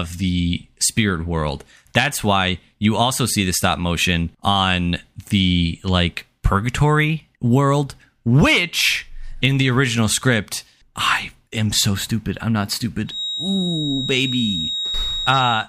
of the spirit world. That's why you also see the stop motion on the like purgatory world, which in the original script, I am so stupid. I'm not stupid. Ooh, baby. Uh,